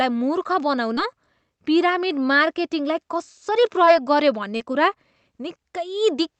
मूर्ख बनाउन पिरामिड मार्केटिङलाई कसरी प्रयोग गऱ्यो भन्ने कुरा निकै